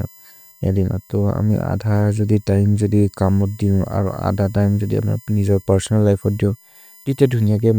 अध जोदि तिमे जोदि कम् मोद् दिनो। अरो अध तिमे जोदि अमे निजो पेर्सोनल् लिफे हो दियो, तिते धुनिअ के